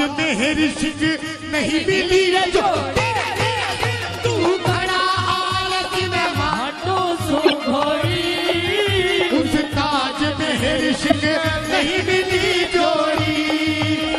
मेहर सिंह नहीं मिली जो तू खड़ा हालत में उस ताज मेहर सिंह नहीं मिली जोड़ी